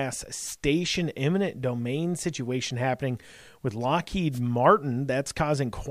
Station eminent domain situation happening with Lockheed Martin. That's causing quite